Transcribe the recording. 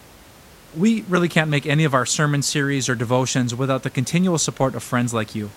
We really can't make any of our sermon series or devotions without the continual support of friends like you.